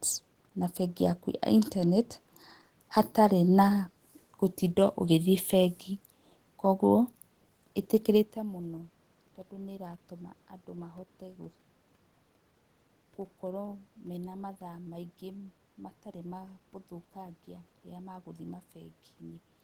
na bengi yaku ya inteneti hatarĩ na gũtinda ũgĩthiĩ bengi kwoguo, ĩtĩkĩrĩkĩte mũno tondũ nĩ ratũma andũ mahote gũkorwo mena mathaa maingĩ matarĩ ma gũthũkangia rĩrĩa magũthiĩ mabengi-inĩ